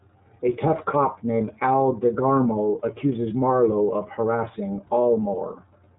A tough cop named Al Degarmo accuses Marlowe of harassing Almore.